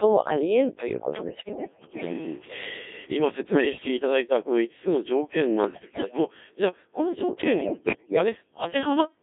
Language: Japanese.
ともあり得るということですね。うん今説明していただいたこの5つの条件なんですけれどもじゃあこの条件がね当てはまって